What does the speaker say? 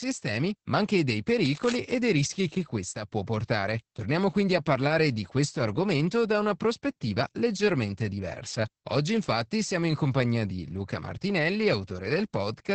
sistemi, ma anche dei pericoli e dei rischi che questa può portare. Torniamo quindi a parlare di questo argomento da una prospettiva leggermente diversa. Oggi infatti siamo in compagnia di Luca Martinelli, autore del podcast,